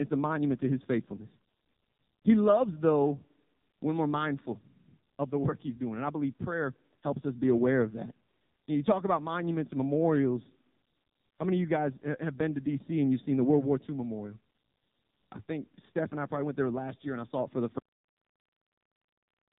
it's a monument to His faithfulness. He loves, though, when we're mindful of the work he's doing. And I believe prayer helps us be aware of that. You, know, you talk about monuments and memorials. How many of you guys have been to DC and you've seen the World War II memorial? I think Steph and I probably went there last year and I saw it for the first